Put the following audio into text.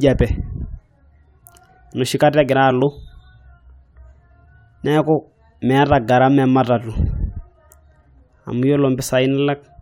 enkijape enoshi kata egira alo neeku meeta garama ematatu amu yiolo impisai nilak